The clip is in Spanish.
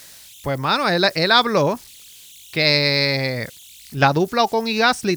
Pues, mano, él, habló que la dupla Ocon y Gasly